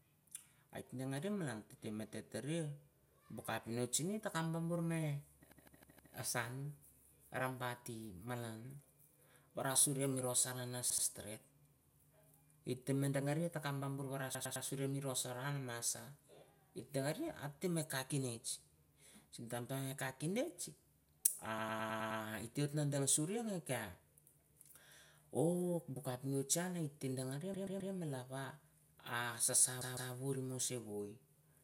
Hiteh meh gahn malaneh, giteh errha teh buh capnist, tah kaph burr burr meh eh sahn harah bah ti malaneh wara sureh mi sorh sah rahn nah steret. Hiteh meh dangareh tah kaph bah buh warasureh mi roh sah rahn masah. Hi dangareh hita mi cah cinist, sin time tah cah cinist, ah hite dang ah surr ih mi giah, oh buh capnist han hita dang eh reh mah lavah, ah sha sha morr she voih,